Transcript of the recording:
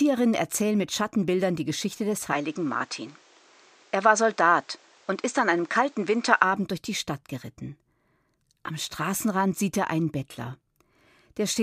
Erzieherinnen erzählen mit Schattenbildern die Geschichte des heiligen Martin. Er war Soldat und ist an einem kalten Winterabend durch die Stadt geritten. Am Straßenrand sieht er einen Bettler. Der steht